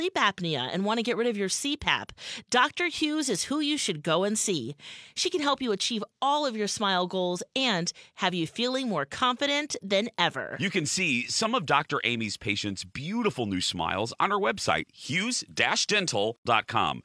apnea and want to get rid of your CPAP, Dr. Hughes is who you should go and see. She can help you achieve all of your smile goals and have you feeling more confident than ever. You can see some of Dr. Amy's patients' beautiful new smiles on her website, hughes-dental.com.